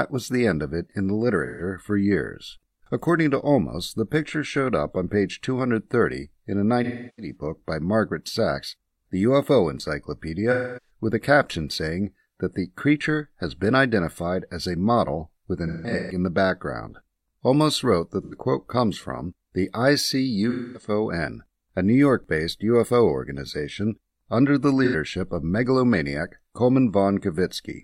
was the end of it in the literature for years. According to Olmos, the picture showed up on page 230 in a 1980 book by Margaret Sachs, the UFO Encyclopedia, with a caption saying that the creature has been identified as a model with an egg in the background almost wrote that quote comes from the ICUFON, a New York based UFO organization under the leadership of megalomaniac Coleman von Kavitsky.